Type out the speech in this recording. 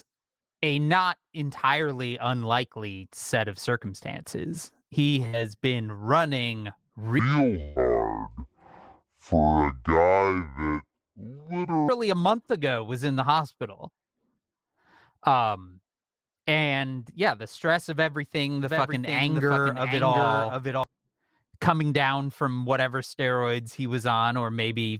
a not entirely unlikely set of circumstances. He has been running real hard for a guy that literally a month ago was in the hospital. Um, and yeah, the stress of everything, the fucking anger of it all, coming down from whatever steroids he was on, or maybe